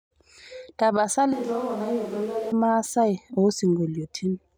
tapasali toponai oltoilo lemasaai oosingoliotin